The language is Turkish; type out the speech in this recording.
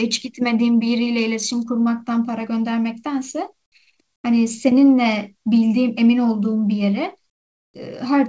hiç gitmediğim biriyle iletişim kurmaktan para göndermektense hani seninle bildiğim, emin olduğum bir yere e, her